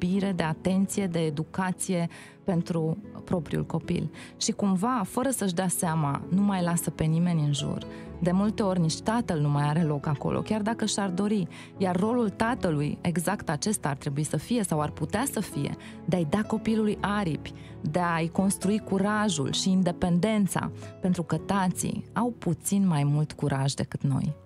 iubire, de atenție, de educație pentru propriul copil și cumva, fără să-și dea seama, nu mai lasă pe nimeni în jur. De multe ori nici tatăl nu mai are loc acolo, chiar dacă și-ar dori. Iar rolul tatălui, exact acesta ar trebui să fie sau ar putea să fie, de a-i da copilului aripi, de a-i construi curajul și independența, pentru că tații au puțin mai mult curaj decât noi.